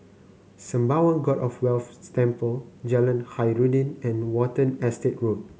Sembawang God of Wealth Temple Jalan Khairuddin and Watten Estate Road